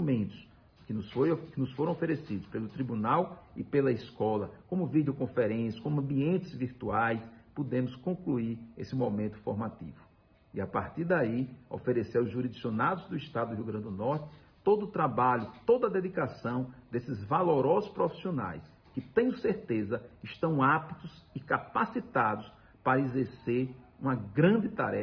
instrumentos que nos, foi, que nos foram oferecidos pelo tribunal e pela escola, como videoconferência, como ambientes virtuais, pudemos concluir esse momento formativo. E a partir daí, oferecer aos jurisdicionados do Estado do Rio Grande do Norte todo o trabalho, toda a dedicação desses valorosos profissionais que tenho certeza estão aptos e capacitados para exercer uma grande tarefa,